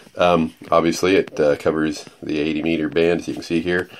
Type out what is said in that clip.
Um, obviously, it uh, covers the 80-meter band, as you can see here.